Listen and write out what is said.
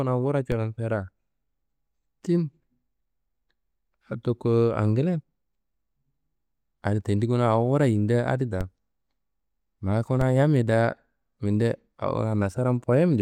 kuna wura coron serea tin toko Anglen, adi kuna wura yindia adi da. Ma kuna yammiyi da minde awo nasaran poyemnje